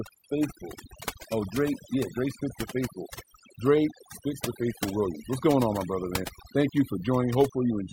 faithful. Oh, Drake. Yeah, Drake Spitz the Faithful. Drake Spitz the Faithful Williams. What's going on, my brother, man? Thank you for joining. Hopefully you